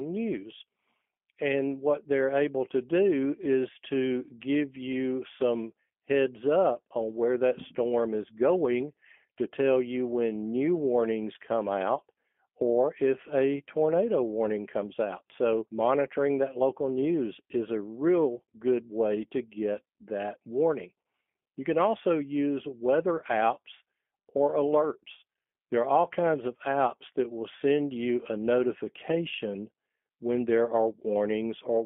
news. And what they're able to do is to give you some heads up on where that storm is going, to tell you when new warnings come out, or if a tornado warning comes out. So, monitoring that local news is a real good way to get that warning. You can also use weather apps or alerts. There are all kinds of apps that will send you a notification when there are warnings or